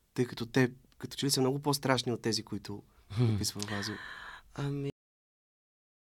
тъй като те като че ли са много по-страшни от тези, които описва вас? Ами,